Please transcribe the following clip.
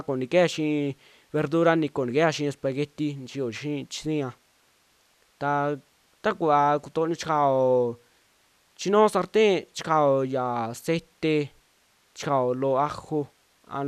koo nikejea xii verdura ni koo nikejea xii espagueti nichiyosiia, ta takuva kutoni chikao, chinuuo sarten chikao ya aceite chikao loo ajo a